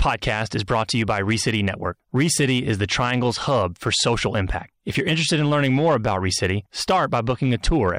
podcast is brought to you by ReCity Network. ReCity is the Triangle's hub for social impact. If you're interested in learning more about ReCity, start by booking a tour at